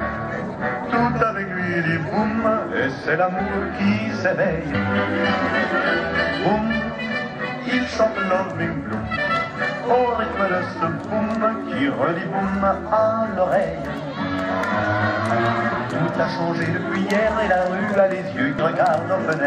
tout avec lui dit boum, et c'est l'amour qui s'éveille. Boum, il chante Loving Bloom, au rythme de ce boum qui redit boum à l'oreille a changé depuis hier et la rue a les yeux regardent aux